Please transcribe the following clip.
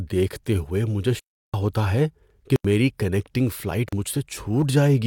دیکھتے ہوئے مجھے ہوتا ہے کہ میری کنیکٹنگ فلائٹ مجھ سے چھوٹ جائے